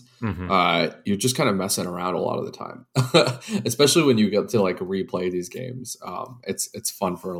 Mm-hmm. Uh, you're just kind of messing around a lot of the time, especially when you get to like replay these games. Um, it's it's fun for a